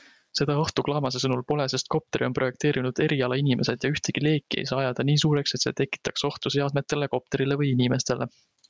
Seda ohtu Klaamase sõnul pole, sest kopteri on projekteerinud erialainimesed ja ühtegi leeki ei saa ajada nii suureks, et see tekitaks ohtu seadmetele, kopterile või inimestele.